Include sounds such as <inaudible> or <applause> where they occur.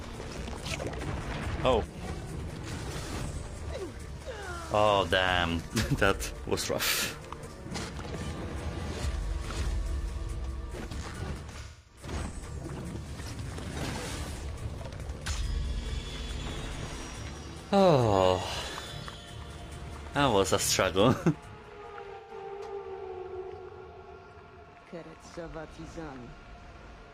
Oh. Oh, damn. <laughs> that was rough. Oh, that was a struggle. <laughs>